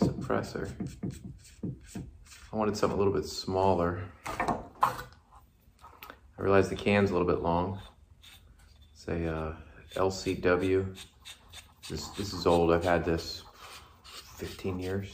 suppressor. I wanted something a little bit smaller. I realize the can's a little bit long. It's a uh, LCW. This, this is old, I've had this 15 years.